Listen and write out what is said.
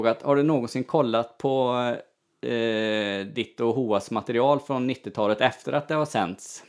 frågat, har du någonsin kollat på eh, ditt och Hoas material från 90-talet efter att det har sänts?